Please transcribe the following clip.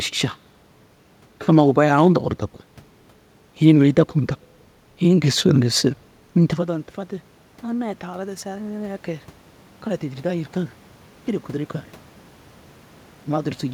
šiša. Amma uŋgoyaa au hundu buru daku. ini gisuu ni gisu in tufadaa ni tufade unnu ai taara dêri saaker kira tîdirdaa jirkan kîra kûdura kaa. Ma dûrtug